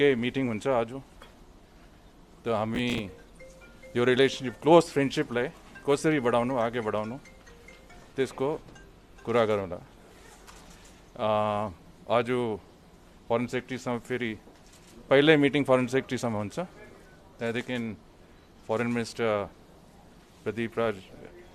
meeting हुन्छ आज त हामी यो रिलेसनसिप क्लोज फ्रेन्डसिपलाई कसरी बढाउनु आगे बढाउनु त्यसको कुरा गरौँला आज फरेन सेक्ट्रीसँग फेरि पहिल्यै मिटिङ फरेन सेक्ट्रीसँग हुन्छ त्यहाँदेखि फरेन मिनिस्टर प्रदीप राज